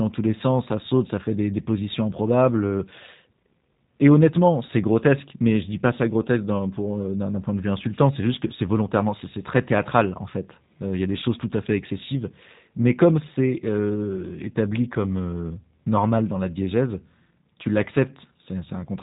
dans tous les sens, ça saute, ça fait des positions improbables. Et honnêtement, c'est grotesque, mais je dis pas ça grotesque euh, d'un, d'un, point de vue insultant, c'est juste que c'est volontairement, c'est, très théâtral en fait. Euh, il y a des choses tout à fait excessives, mais comme c'est euh, établi comme normal dans la diégèse, tu l'acceptes, c'est, un contrat